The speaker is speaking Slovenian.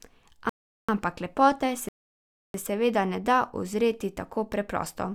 Ampak lepote se seveda ne da uzreti tako preprosto.